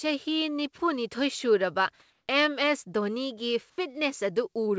ꯆꯍꯤ ꯅꯤꯐꯨꯅꯤꯊꯣꯢ ꯁꯨꯔꯕ ꯑꯦꯝ. ꯑꯦꯁ. ꯙꯣꯅꯤꯒꯤ ꯐꯤꯠꯅꯦꯁ ꯑꯗꯨ